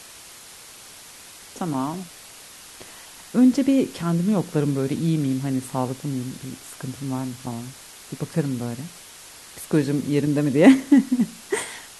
tamam. Önce bir kendimi yoklarım böyle iyi miyim hani sağlıklı mıyım bir sıkıntım var mı falan. Bir bakarım böyle. Psikolojim yerinde mi diye.